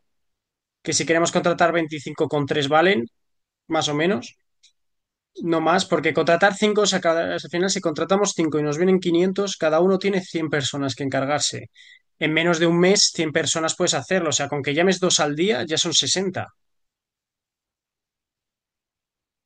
que si queremos contratar 25 con 3 valen, más o menos. No más, porque contratar cinco, o sea, cada- al final si contratamos cinco y nos vienen quinientos cada uno tiene 100 personas que encargarse. En menos de un mes, 100 personas puedes hacerlo. O sea, con que llames dos al día, ya son sesenta